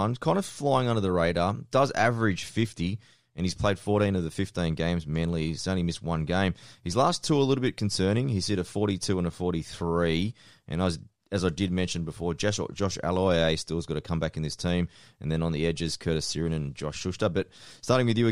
one. Kind of flying under the radar. Does average 50, and he's played 14 of the 15 games. mentally. he's only missed one game. His last two, a little bit concerning. He's hit a 42 and a 43, and I was as I did mention before, Josh, Josh still has got to come back in this team. And then on the edges, Curtis Sironen and Josh Schuster. But starting with you